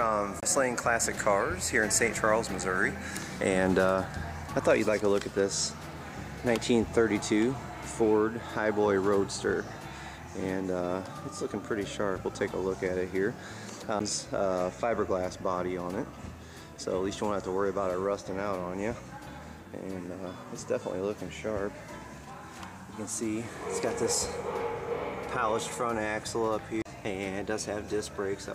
from Fastlane Classic Cars here in St. Charles, Missouri. And uh, I thought you'd like a look at this 1932 Ford Highboy Roadster. And uh, it's looking pretty sharp. We'll take a look at it here. Uh, Downs uh, fiberglass body on it. So at least you won't have to worry about it rusting out on you. And uh, it's definitely looking sharp. You can see it's got this polished front axle up here and it does have disc brakes up